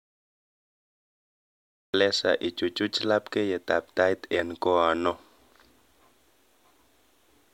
alesa ichuchuch labkeiyetab Tait eng koin oo